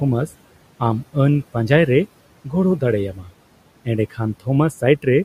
ᱛᱷᱚᱢᱟᱥ ᱟᱢ ᱟᱹᱱ ᱯᱟᱸᱡᱟᱭ ᱨᱮ ᱜᱚᱲᱚ ᱫᱟᱲᱮᱭᱟᱢᱟ, ᱮᱸᱰᱮᱠᱷᱟᱱ ᱛᱷᱚᱢᱟᱥ ᱥᱟᱭᱤᱴᱨᱮ